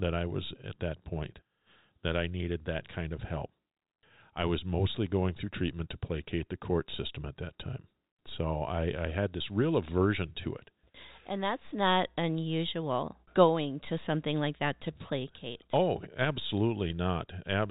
that i was at that point that i needed that kind of help i was mostly going through treatment to placate the court system at that time so i, I had this real aversion to it and that's not unusual going to something like that to placate. Oh, absolutely not.